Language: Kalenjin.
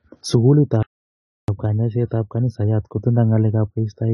Sugulit ap kanyaiset ap kansayat kotindoi ng'alek ap keistoekei